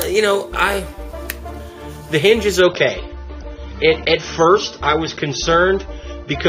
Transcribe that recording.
you know, I the hinge is okay. It at first I was concerned